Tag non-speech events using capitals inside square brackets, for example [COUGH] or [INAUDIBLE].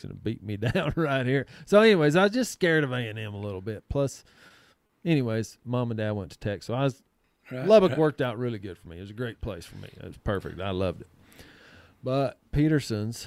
to beat me [LAUGHS] down right here. So, anyways, I was just scared of A and M a little bit. Plus, anyways, mom and dad went to Tech, so I was. Right, Lubbock right. worked out really good for me. It was a great place for me. It was perfect. I loved it. But Peterson's